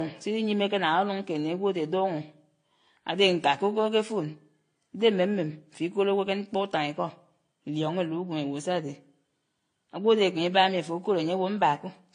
silíyíméké ná áluluñ kéd né ágwodé áduñò, ádé ñká ákòkòd ké fòn, idéhé mmémém áf'íkòd ágwo ké mkpó utáñíkó ílíóñó éluwém ágwo sádé ágwodé ákém'íbá mi áfòkòd ányé áwò mbá kò